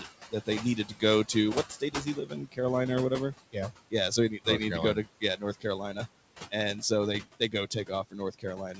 that they needed to go to what state does he live in? Carolina or whatever. Yeah, yeah. So they need to go to yeah North Carolina, and so they they go take off for North Carolina. They get a